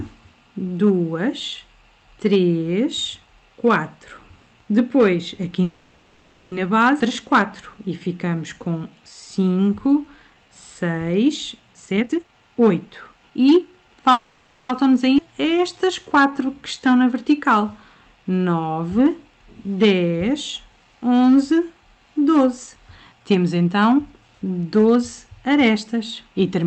duas, três, quatro. Depois, aqui na base, outras quatro. E ficamos com 5, 6, 7, 8. E faltam-nos ainda estas quatro que estão na vertical. 9, 10, 11, 12. Temos então 12 arestas e